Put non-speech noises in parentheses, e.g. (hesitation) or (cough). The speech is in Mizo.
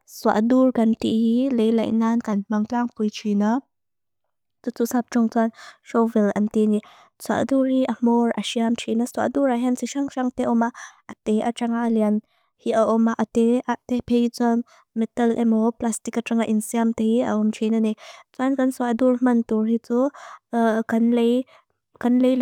Sua adur kan tii leileinan kan mangtaan kwi tina (hesitation) tutusap tung tuan shovil an tini. Sua adur ri ahmur asyam tina. Sua adur ahensi syang syang te oma ati atyang alian. Hia oma ati ati pey tuan metal emo plastik atyang insyam tini awum tina ne. Tuan kan sua adur mandur hitu (hesitation) kan